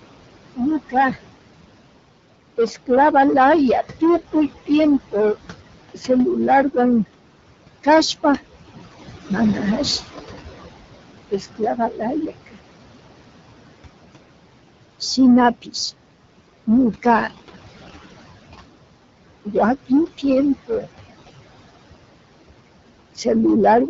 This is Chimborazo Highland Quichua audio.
ñuka esclavalaya tukuy tiempo, celularwan kashpa mana alli, esclava laya kani, shinapish ñuka wakin tiempo celularwan